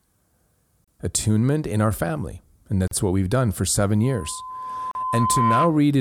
attunement in our family. And that's what we've done for seven years. And to now read it